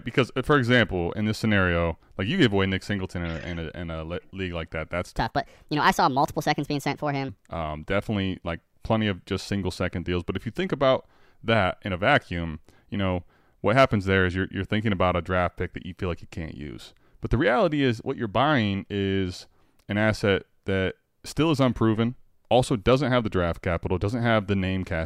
because uh, for example, in this scenario, like you gave away Nick Singleton in a, in a, in a le- league like that, that's tough. But you know, I saw multiple seconds being sent for him. Um, definitely, like plenty of just single second deals. But if you think about that in a vacuum, you know what happens there is you're you're thinking about a draft pick that you feel like you can't use. But the reality is, what you're buying is an asset that still is unproven, also doesn't have the draft capital, doesn't have the name